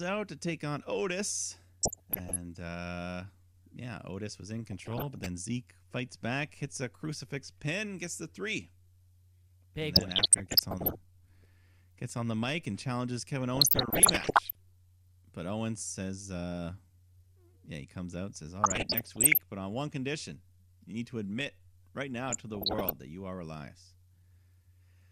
out to take on Otis, and uh, yeah, Otis was in control, but then Zeke fights back, hits a crucifix pin, gets the three. Big and then after gets on the gets on the mic and challenges Kevin Owens to a rematch, but Owens says, uh, yeah, he comes out and says, "All right, next week, but on one condition: you need to admit right now to the world that you are Elias."